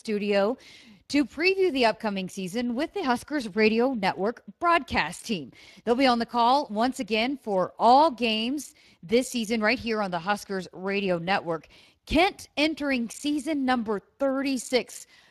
studio to preview the upcoming season with the Huskers Radio Network broadcast team. They'll be on the call once again for all games this season right here on the Huskers Radio Network. Kent entering season number 36